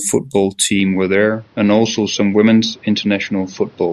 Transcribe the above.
football team were there and also some women's international footballers.